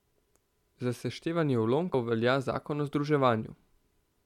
Za seštevanje ulomkov velja zakon o združevanju.